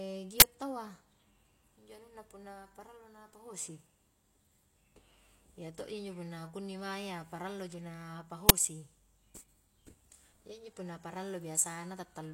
gio tau a, injo anunna punna parallo na pahosi, iya to ji injo punna kunni mae iya, parallo ji na pahosi, iya injo punna parallo, biasana tattallung